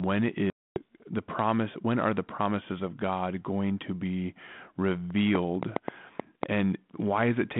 When is the promise? When are the promises of God going to be revealed? And why is it